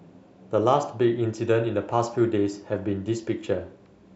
the last big incident in the past few days have been this picture